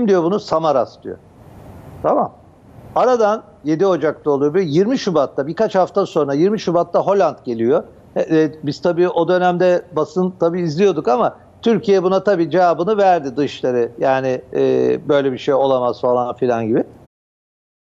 diyor bunu? Samaras diyor. Tamam. Aradan 7 Ocak'ta oluyor. bir 20 Şubat'ta birkaç hafta sonra 20 Şubat'ta Holland geliyor. Evet, biz tabii o dönemde basın tabii izliyorduk ama Türkiye buna tabii cevabını verdi dışları. Yani e, böyle bir şey olamaz falan filan gibi. Ama daha